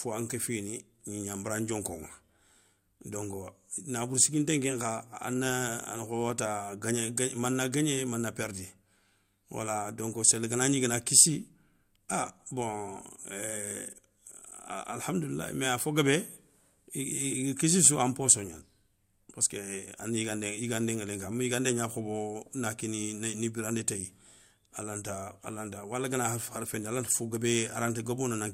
fo yan kéfini, gnigna nbéra ndionkoŋa, donko nabourou siginté nkenkha ana, anakhowata mana guégné mana perdi. Wala donko séli ganagni i gana kissi ah alhamdilahi, mais afo guébé iga kississou an posso gnani péské, ana yigandé ama yigandé gna khobo na kini ni birandi téyi, a lanta a lanta, wala gana hari féyindi a lanta fo guébé a lanta gobono nan